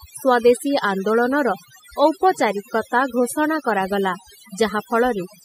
ସ୍ଵଦେଶୀ ଆନ୍ଦୋଳନର ଔପଚାରିକତା ଘୋଷଣା କରାଗଲା ଯାହାଫଳରେ